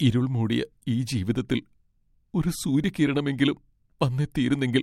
ഇരുൾമൂടിയ ഈ ജീവിതത്തിൽ ഒരു സൂര്യകിരണമെങ്കിലും വന്നെത്തിയിരുന്നെങ്കിൽ...